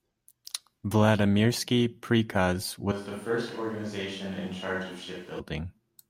Vladimirsky Prikaz was the first organization in charge of shipbuilding.